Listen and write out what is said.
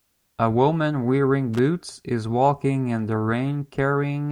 A woman wearing boots is walking in the rain carrying